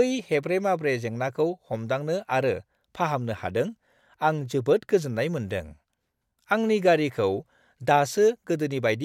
बै हेब्रे-माब्रे जेंनाखौ हमदांनो आरो फाहामनो हादों, आं जोबोद गोजोन्नाय मोनदों: आंनि गारिखौ दासो गोदोनि बायदि